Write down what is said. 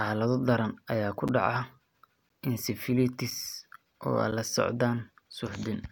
Xaalado daran ayaa ku dhaca encephalitis oo ay la socdaan suuxdin.